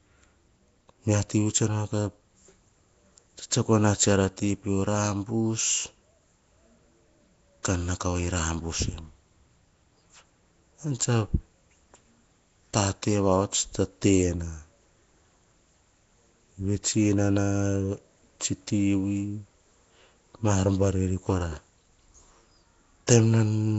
Mia ti vui tsa nom ka tsetsako na tsi ar vati pio rabus, kan nao ka vai rabus em. Ean tsa tate vahots ta tena. Vets enana tsi tivui, ma ar voaveri kora. Taim nan